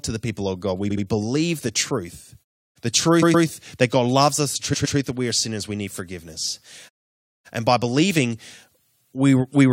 to the people of God. We believe the truth the truth that God loves us, the truth that we are sinners, we need forgiveness. And by believing, we, we